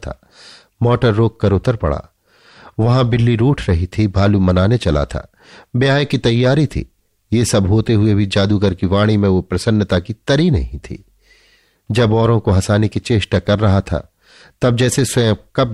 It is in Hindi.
था मोटर रोक कर उतर पड़ा वहां बिल्ली रूठ रही थी भालू मनाने चला था ब्याह की तैयारी थी ये सब होते हुए भी जादूगर की वाणी में वो प्रसन्नता की तरी नहीं थी जब औरों को हंसाने की चेष्टा कर रहा था तब जैसे स्वयं कब